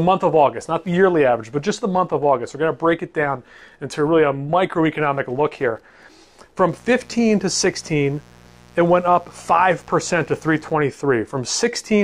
month of August, not the yearly average, but just the month of August. We're going to break it down into really a microeconomic look here. From 15 to 16, it went up 5% to 323. From 16